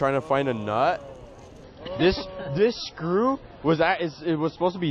trying to find a nut. This this screw was at is it was supposed to be